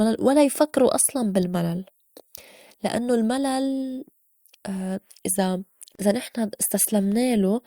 بالملل ولا يفكرو أصلاً بالملل لأنّو الملل إذا- إذا نحن استسلمنالو